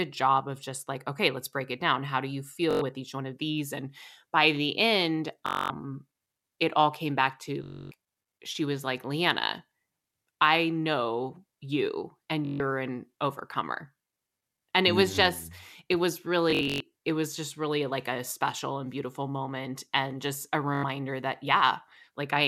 good job of just like okay let's break it down how do you feel with each one of these and by the end um it all came back to she was like leanna i know you and you're an overcomer and it was just mm. it was really it was just really like a special and beautiful moment and just a reminder that yeah like i